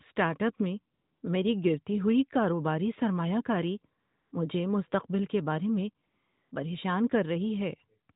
Start up میں میری گرتی ہوئی کاروباری سرمایہ کاری مجھے مستقبل کے بارے میں پریشان کر رہی ہے۔